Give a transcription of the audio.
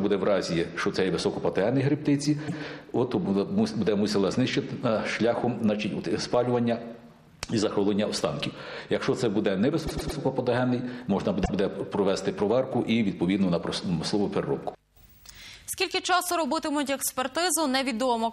буде в разі, що це є високопатеальний гриб птиці, от буде мусила знищити шляхом, значить, спалювання і захоронення останків. Якщо це буде невисокопатогенний, можна буде провести проверку і відповідну на промислову переробку. Скільки часу робитимуть експертизу, невідомо,